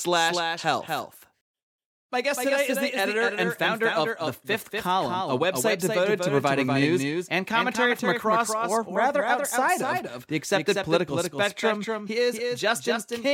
slash health. My guest today is the editor and founder of The Fifth Column, a website devoted to providing news and commentary from across, or rather outside of, the accepted political spectrum. He is Justin